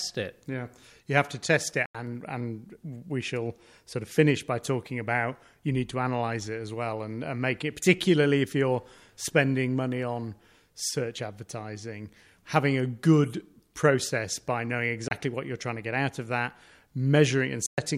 it. Yeah, you have to test it, and and we shall sort of finish by talking about you need to analyze it as well and, and make it particularly if you're spending money on search advertising, having a good process by knowing exactly what you're trying to get out of that, measuring and setting